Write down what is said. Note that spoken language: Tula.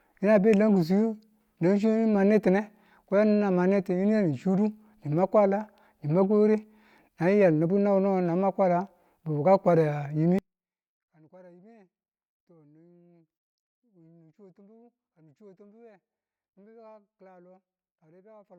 yinu a be a lan kuswiwu na she na ma netimne ko yanan ma netin yinu yanu shudu ni ngau kwala ni ngau kwakre na yal nibu nibwen nabwen na ngau kwala wuka kwara gungi kani kwara yungi to ni shuwe timbibu kani chuwe timbibe bibu ka kilalo kawure ka fwal bwi wenga